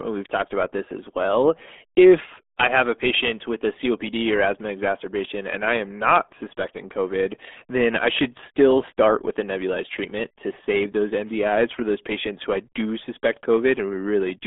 we've talked about this as well. If I have a patient with a COPD or asthma exacerbation and I am not suspecting COVID, then I should still start with a nebulized treatment to save those MDIs for those patients who I do suspect COVID and we really do